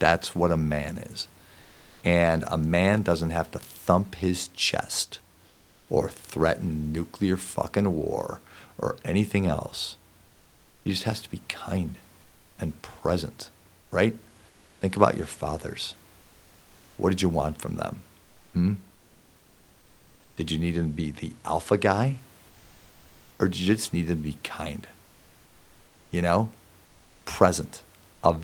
That's what a man is. And a man doesn't have to thump his chest or threaten nuclear fucking war or anything else. He just has to be kind and present, right? Think about your fathers. What did you want from them? Hmm? Did you need him to be the alpha guy? or you just need to be kind, you know, present,